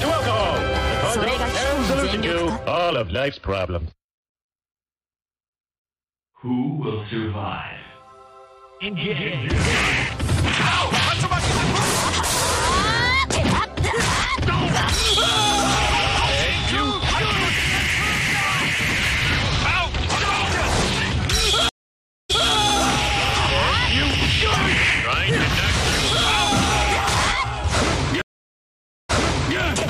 all of life's problems. Who will survive? Engage! Ow!